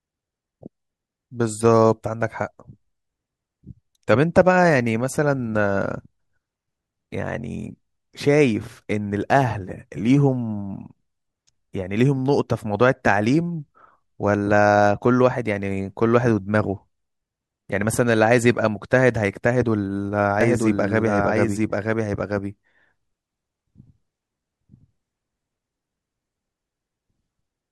بالظبط عندك حق طب انت بقى يعني مثلا يعني شايف ان الاهل ليهم يعني ليهم نقطة في موضوع التعليم ولا كل واحد يعني كل واحد ودماغه يعني مثلا اللي عايز يبقى مجتهد هيجتهد واللي عايز يبقى غبي هيبقى غبي